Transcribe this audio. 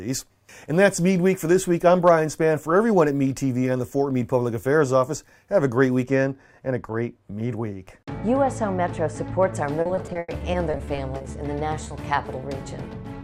please. And that's Meade Week for this week. I'm Brian Spann for everyone at Meade TV and the Fort Meade Public Affairs Office. Have a great weekend and a great Meade Week. USO Metro supports our military and their families in the National Capital Region.